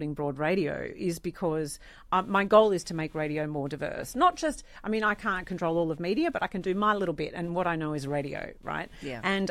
Broad Radio is because um, my goal is to make radio more diverse. Not just, I mean, I can't control all of media, but I can do my little bit, and what I know is radio, right? Yeah. And